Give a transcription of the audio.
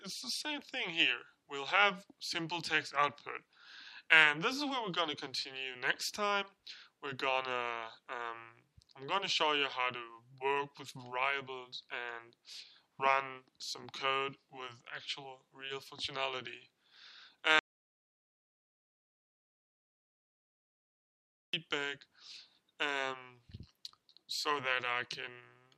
it's the same thing here. We'll have simple text output. And this is where we're going to continue next time. We're going to um, I'm going to show you how to work with variables and run some code with actual real functionality. Uh, feedback um, so that I can,